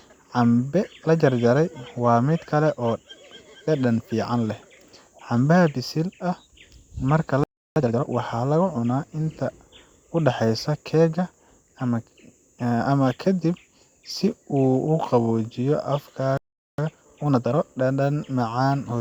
Cambe la jarjaray waa mid kale oo dhadhan fiican leh. Cambaha bisil ah marka la jarjaro, waxaa la cunaa inta u dhaxeysa keegga ama ka dib, si uu u qaboojiyo afkaga uguna daro dhadhan macaan oo